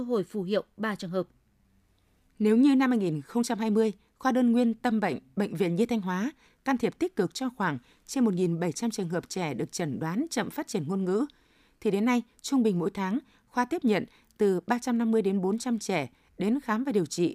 hồi phù hiệu 3 trường hợp. Nếu như năm 2020, khoa đơn nguyên tâm bệnh bệnh viện Nhi Thanh Hóa can thiệp tích cực cho khoảng trên 1.700 trường hợp trẻ được chẩn đoán chậm phát triển ngôn ngữ, thì đến nay trung bình mỗi tháng khoa tiếp nhận từ 350 đến 400 trẻ đến khám và điều trị